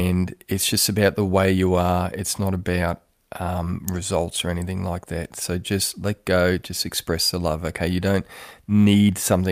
And it's just about the way you are, it's not about um, results or anything like that. So just let go, just express the love, okay? You don't need something